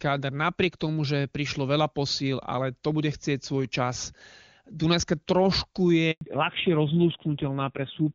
káder, napriek tomu, že prišlo veľa posíl, ale to bude chcieť svoj čas. Dunajska trošku je ľahšie rozlúsknutelná pre